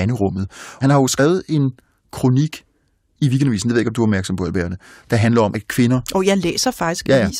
manderummet. Han har jo skrevet en kronik i weekendavisen, det ved jeg ikke, om du er opmærksom på, Alberne, der handler om, at kvinder... Og oh, jeg læser faktisk ja, ja. aviser.